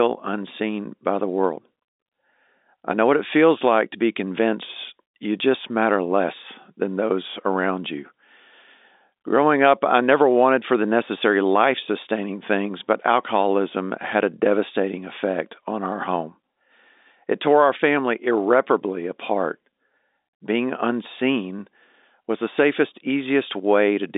unseen by the world. I know what it feels like to be convinced you just matter less than those around you. Growing up, I never wanted for the necessary life sustaining things, but alcoholism had a devastating effect on our home. It tore our family irreparably apart. Being unseen was the safest, easiest way to